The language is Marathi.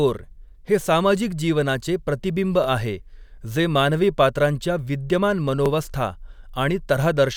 हे सामाजिक जीवनाचे प्रतिबिंब आहे, जे मानवी पात्रांच्या विद्यमान मनोवस्था आणि तऱ्हा